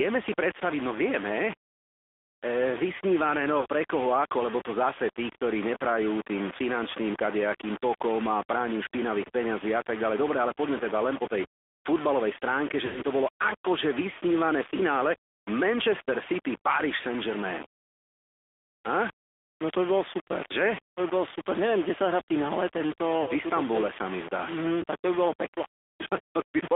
vieme si predstaviť, no vieme, e, vysnívané, no pre koho ako, lebo to zase tí, ktorí neprajú tým finančným kadejakým tokom a prániu špinavých peňazí a tak ďalej. Dobre, ale poďme teda len po tej futbalovej stránke, že by to bolo akože vysnívané finále Manchester City, Paris Saint-Germain. Ha? No to by bolo super. Že? To by bolo super. Neviem, kde sa hrá finále tento... V Istambule sa mi zdá. Mm, tak to by bolo peklo. No to by